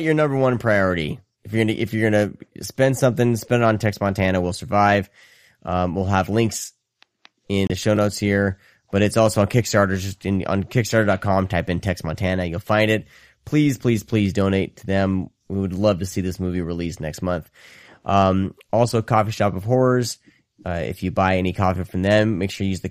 your number one priority if you're gonna if you're gonna spend something, spend it on Tex Montana. We'll survive. Um, we'll have links in the show notes here, but it's also on Kickstarter. Just in, on Kickstarter.com, type in Tex Montana, you'll find it. Please, please, please donate to them. We would love to see this movie released next month. Um, also, Coffee Shop of Horrors. Uh, if you buy any coffee from them, make sure you use the